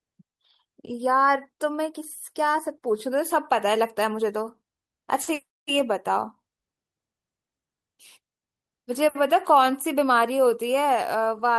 यार तो मैं किस क्या सब पूछूं तो सब पता है लगता है मुझे तो अच्छा ये बताओ मुझे पता कौन सी बीमारी होती है अ,